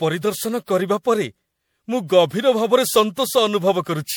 ପରିଦର୍ଶନ କରିବା ପରେ, ମୁଁ ଗଭୀର ଭାବରେ ସନ୍ତୋଷ ଅନୁଭବ କରୁଛି।